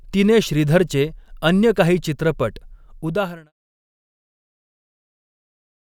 तिने श्रीधरचे अन्य काही चित्रपट, उदाहरणार्थ नेंजम मरप्पदिल्लै